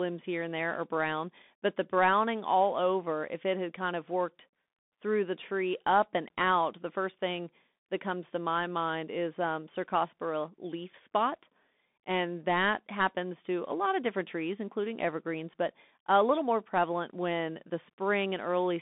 limbs here and there are brown. But the browning all over, if it had kind of worked through the tree up and out, the first thing that comes to my mind is um, Cercospora leaf spot. And that happens to a lot of different trees, including evergreens, but a little more prevalent when the spring and early